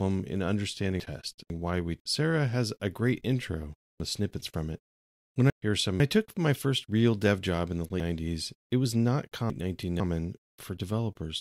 in understanding why we test, Sarah has a great intro. Here are some snippets from it. When I took my first real dev job in the late 1990s, it was not common for developers